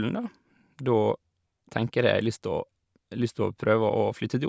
da, da tenker jeg jeg har lyst å lyst å prøve å flytte til